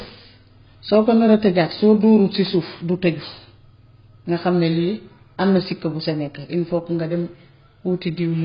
soo ko nar a tëjaat, soo dóorut si suuf du tëju. Nga xam ne lii am na sikk bu sa nekk. Il faut que nga dem wuti diwlin